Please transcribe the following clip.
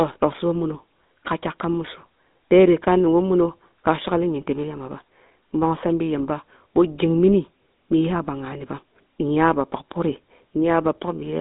loga woh muno ka kya kam musu da yere ka ning woh muno ka shagli ying tebe yamba ba nbonsam bi yamba woh shing mini mi iya ba ngha ni bam nya ba pak poroh nya ъa pag biyaya